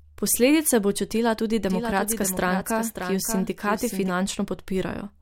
Posledice bo čutila tudi demokratska stranka, ki jo sindikati finančno podpirajo.